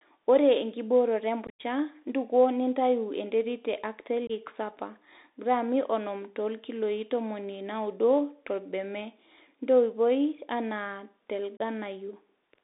ore enkibooroto empusha, ntukuo nintayu enterit te actellic super(grami onom te olkilioi ntomoni naudo tolbeme, ntoipoi anaa te ilganayio